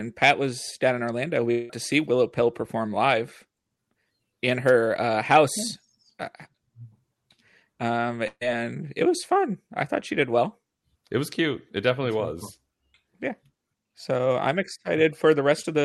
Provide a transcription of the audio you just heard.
Pat was down in Orlando. We to see Willow Pill perform live in her uh, house, uh, um, and it was fun. I thought she did well. It was cute. It definitely was. Yeah. So I'm excited for the rest of the